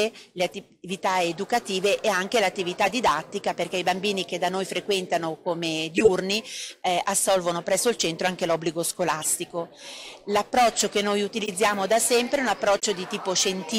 le attività educative e anche l'attività didattica perché i bambini che da noi frequentano come diurni eh, assolvono presso il centro anche l'obbligo scolastico. L'approccio che noi utilizziamo da sempre è un approccio di tipo